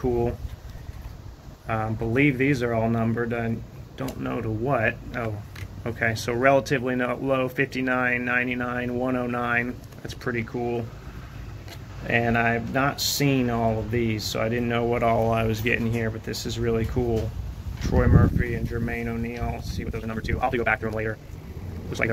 cool. Um, believe these are all numbered. I don't know to what. Oh, okay. So relatively low 59, 99, 109. That's pretty cool. And I've not seen all of these, so I didn't know what all I was getting here, but this is really cool. Troy Murphy and Jermaine O'Neal. See what those are numbered to. I'll have to go back through them later. Looks like they're